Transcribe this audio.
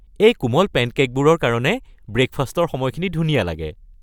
এই কোমল পেনকে'কবোৰৰ কাৰণে ব্ৰে'কফাষ্টৰ সময়খিনি ধুনীয়া লাগে।